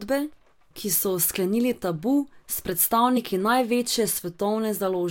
ki so jo sklenili Tabu s predstavniki največje svetovne založbe.